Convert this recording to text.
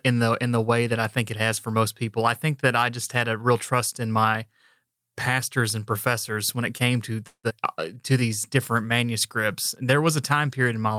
in the in the way that I think it has for most people. I think that I just had a real trust in my pastors and professors when it came to the uh, to these different manuscripts. There was a time period in my